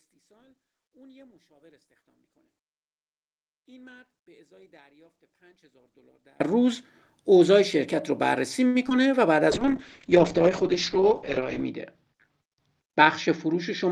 استیصال اون یه مشاور استخدام میکنه این مرد به ازای دریافت 5000 دلار در روز اوضاع شرکت رو بررسی میکنه و بعد از اون یافته خودش رو ارائه میده. بخش فروش شما